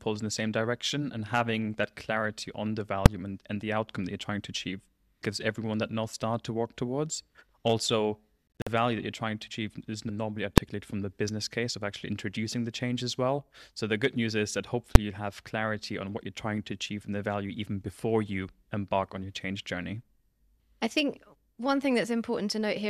pulls in the same direction and having that clarity on the value and, and the outcome that you're trying to achieve gives everyone that North Star to work towards. Also, the value that you're trying to achieve is normally articulated from the business case of actually introducing the change as well. So the good news is that hopefully you'll have clarity on what you're trying to achieve and the value even before you embark on your change journey. I think one thing that's important to note here